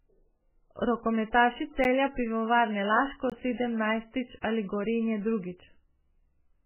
Rokometaši Celja Pivovarne Laško sedemnajstič ali Gorenja drugič?